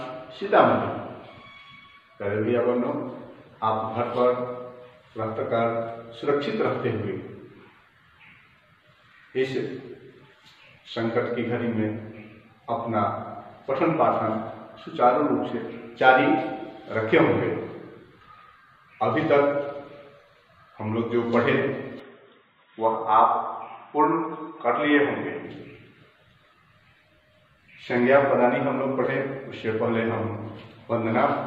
सीतामढ़ी करेबिया बनो आप घर पर रहकर सुरक्षित रहते हुए इस संकट की घड़ी में अपना पठन पाठन सुचारू रूप से जारी रखे होंगे अभी तक हम लोग जो पढ़े वह आप पूर्ण कर लिए होंगे संज्ञा प्रदानी हम लोग पढ़े उससे पहले हम वंदना